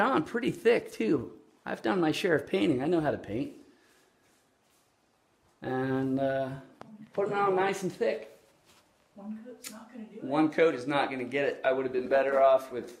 on pretty thick too. I've done my share of painting. I know how to paint. And uh, put it on nice and thick. One coat's not going to do it. One coat is not going to get it. I would have been better off with